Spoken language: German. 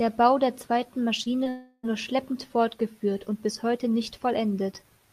Der Bau der zweiten Maschine nur schleppend fortgeführt und bis heute nicht vollendet.